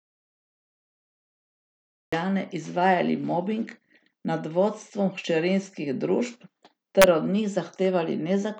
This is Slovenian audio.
Ljubljane izvajali mobing nad vodstvom hčerinskih družb ter od njih zahtevali